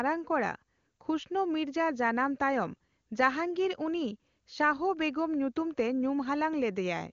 ᱢᱟᱨᱟᱝ ᱠᱚᱲᱟ ᱠᱷᱩᱥᱨᱳ ᱢᱤᱨᱡᱟ ᱡᱟᱱᱟᱢ ᱛᱟᱭᱚᱢ ᱡᱟᱦᱟᱝᱜᱤᱨ ᱩᱱᱤ ᱥᱟᱦᱚ ᱵᱮᱜᱚᱢ ᱧᱩᱛᱩᱢ ᱛᱮ ᱧᱩᱢᱦᱟᱞᱟᱝ ᱞᱮᱫᱭᱟ ᱾